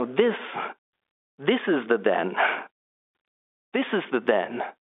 this this is the then. This is the then.